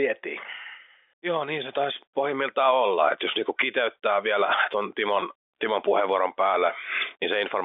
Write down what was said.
vietiin. Joo, niin se taisi pohjimmiltaan olla, että jos niinku kiteyttää vielä tuon Timon Timon puheenvuoron päälle, niin se